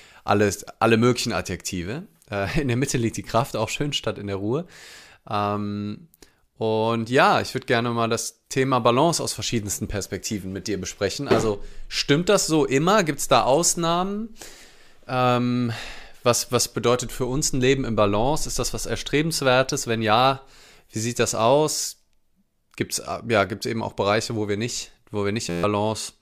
alles, alle möglichen Adjektive. Äh, in der Mitte liegt die Kraft, auch schön statt in der Ruhe. Ähm, und ja, ich würde gerne mal das Thema Balance aus verschiedensten Perspektiven mit dir besprechen. Also stimmt das so immer? Gibt es da Ausnahmen? Ähm, was, was bedeutet für uns ein Leben im Balance? Ist das was Erstrebenswertes? Wenn ja, wie sieht das aus? Gibt es ja, gibt's eben auch Bereiche, wo wir nicht, wo wir nicht Balance